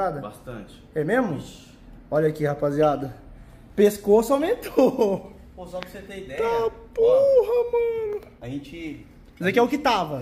Bastante. É mesmo? Vixe. Olha aqui, rapaziada. Pescoço aumentou. Pô, só pra você ter ideia. Tá porra, mano. A gente. Isso daqui é o que tava.